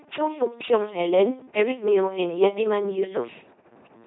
Choe Fook Cheong Alan Eric Neo and Yatiman Yusof